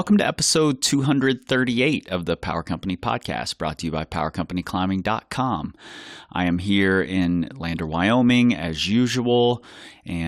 Welcome to episode 238 of the Power Company podcast, brought to you by PowerCompanyClimbing.com. I am here in Lander, Wyoming, as usual, and